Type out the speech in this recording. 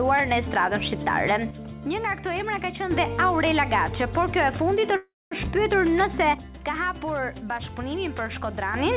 në estradën shqiptare. Një nga këto emra ka qënë dhe Aurela Gace, por kjo e fundit është pytur nëse ka hapur bashkëpunimin për Shkodranin,